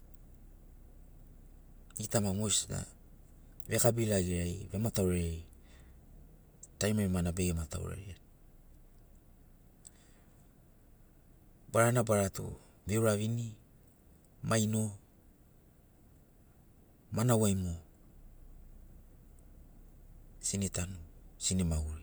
gita maki mogesina vegabi lageai vemataurai ai tarimarima na bege matauraiani. Barana bara tu viuravini. maino manau ai mogo tana tanu tana. maguri